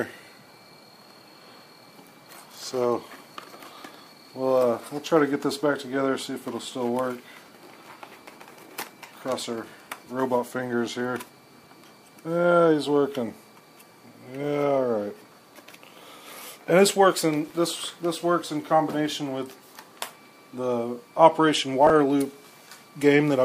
So we'll, uh, we'll try to get this back together, see if it'll still work. Cross our robot fingers here. Yeah, he's working. Yeah, alright. And this works in this this works in combination with the Operation Wire Loop game that I